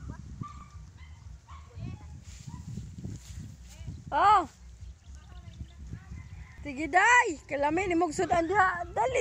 Oh. Sige day, kalami ni mogsud ang diha. Dali